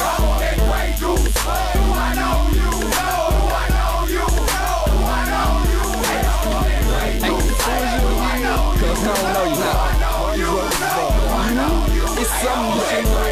someday. Oh,